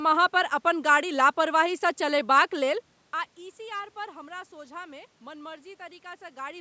अहाँ पर अपन गाड़ी लापरवाहीसँ चलयबाक लेल आ ई. सी. आर. पर हमरा सोझाँमे मनमर्जी तरीकासँ गाड़ी